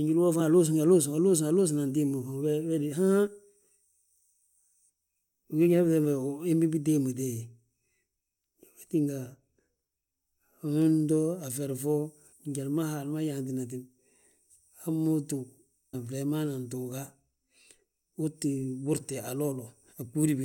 uŧinjili wo, aluus, aluus, aluusina antimbi, ugíw, héde haaŋ. Wi gí jali ma ubiiŧam bo, umbi tee mo teeye, wee tínga unan to a feri fo, njali ma Haala ma yaantinatin, hamma wi utów a flee ma anan tuuga uu tti burti hala wolo a bgúudi